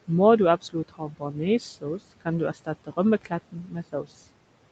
Må du absolutt ha bearnéssaus, kan du erstatte rømmeklatten med saus.